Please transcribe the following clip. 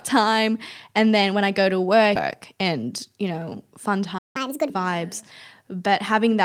time. And then when I go to work, work and, you know, fun times, good vibes. But having